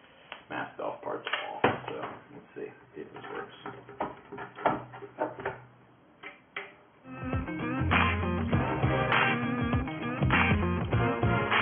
masked, off parts off. So let's see, let's see if this works.